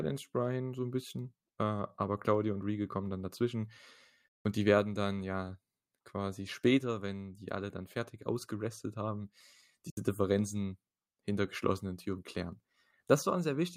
challenge Brian so ein bisschen, äh, aber Claudia und Riegel kommen dann dazwischen und die werden dann ja quasi später, wenn die alle dann fertig ausgerestet haben, diese Differenzen hinter geschlossenen Türen klären. Das war ein sehr